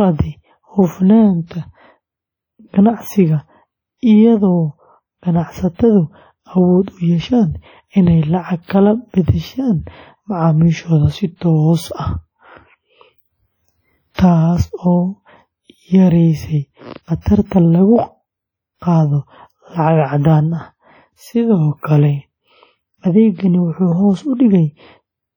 qaadday hufnaanta ganacsiga iyada oo ganacsatadu awood u yeesheen inay lacag kala beddeshaan macaamiishooda si toos ah, taas oo yaraysay khatarta lagu qaado lacag caddaan ah. Sidoo kale, adeegani wuxuu hoos u dhigay